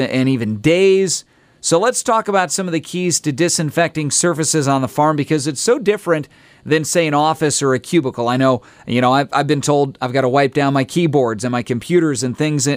and even days. So let's talk about some of the keys to disinfecting surfaces on the farm because it's so different than say an office or a cubicle. I know, you know, I've, I've been told I've got to wipe down my keyboards and my computers and things in,